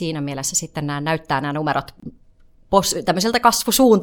siinä mielessä sitten nämä näyttää nämä numerot pos- tämmöiseltä kasvusuuntaiselta